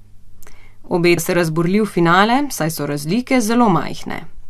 Obeta se razburljiv finale, saj so razlike zelo majhne.